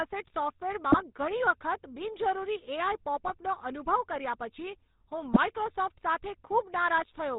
પાંસઠ સોફ્ટવેરમાં ઘણી વખત બિનજરૂરી એઆઈ પોપઅપનો અનુભવ કર્યા પછી હું માઈક્રોસોફ્ટ સાથે ખૂબ નારાજ થયો.